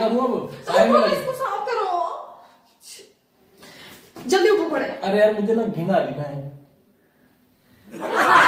करूँ अब इसको साफ करो जल्दी उठो पड़े अरे यार मुझे ना घिन आ रही है तो